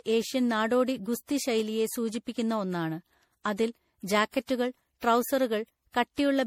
Asian നാടോടി ഗുസ്തി ശൈലിയെ സൂചിപ്പിക്കുന്ന ഒന്നാണ്, അതിൽ ജാക്കറ്റുകൾ, ട്രൗസറുകൾ, കട്ടിയുള്ള